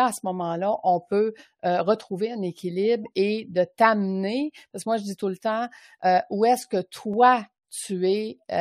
à ce moment-là, on peut euh, retrouver un équilibre et de t'amener, parce que moi, je dis tout le temps, euh, où est-ce que toi, tu es